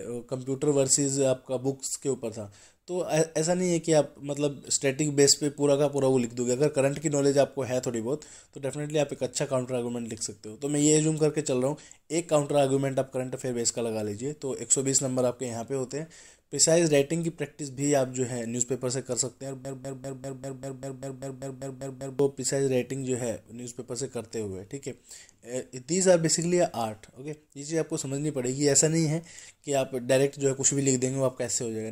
computer versus आपका books के ऊपर था तो ऐसा नहीं है कि आप मतलब स्टैटिक बेस पे पूरा का पूरा वो लिख दोगे अगर करंट की नॉलेज आपको है थोड़ी बहुत तो डेफिनेटली आप एक अच्छा काउंटर आर्गूमेंट लिख सकते हो तो मैं ये जूम करके चल रहा हूँ एक काउंटर आर्गूमेंट आप करंट अफेयर बेस का लगा लीजिए तो 120 नंबर आपके यहाँ पे होते हैं प्रिसाइज राइटिंग की प्रैक्टिस भी आप जो है न्यूज़पेपर से कर सकते हैं और को प्रिसाइज राइटिंग जो है न्यूज़पेपर से करते हुए ठीक है these are basically art okay ये चीज़ आपको समझनी पड़ेगी ऐसा नहीं है कि आप डायरेक्ट जो है कुछ भी लिख देंगे वो आपका ऐसे हो जाएगा